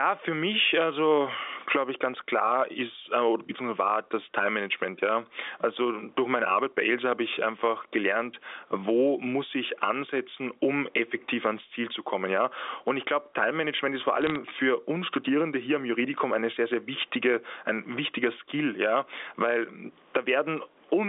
für mich, also glaube ich, ganz klar ist, äh, beziehungsweise war das Time Management. Ja? Also durch meine Arbeit bei Elsa habe ich einfach gelernt, wo muss ich ansetzen, um effektiv ans Ziel zu kommen. Ja? Und ich glaube, Time Management ist vor allem für uns Studierende hier am Juridikum eine sehr, sehr wichtige, ein wichtiger Skill, ja? weil da werden